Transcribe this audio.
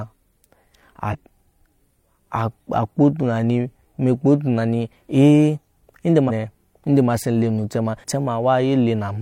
a a kpaa tunani eni kpaa otunani ende ema ema sin lee nu ocɛ ocɛ ma wa nyi lee na